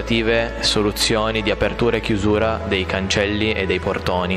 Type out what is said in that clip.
innovative soluzioni di apertura e chiusura dei cancelli e dei portoni.